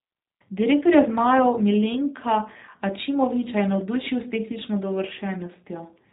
Direktorja zmajev Milenka Ačimovića je navdušil s tehnično dovršenostjo.